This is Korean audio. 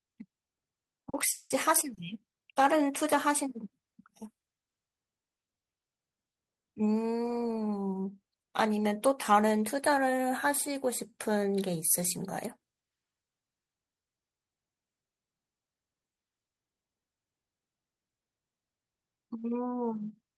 혹시 하시나요? 다른 투자 하시는 건가요? 음, 아니면 또 다른 투자를 하시고 싶은 게 있으신가요? 음,